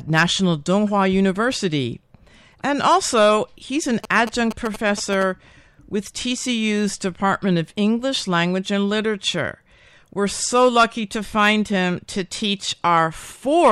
National Donghua University. And also, he's an adjunct professor with TCU's Department of English, Language, and Literature. We're so lucky to find him to teach our four